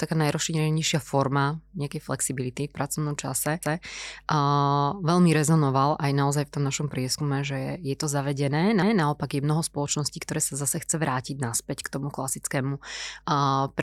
taká najrozšírenejšia forma nejakej flexibility v pracovnom čase uh, veľmi rezonoval aj naozaj v tom našom prieskume, že je to zavedené. Naopak je mnoho spoločností, ktoré sa zase chce vrátiť naspäť k tomu klasickému uh,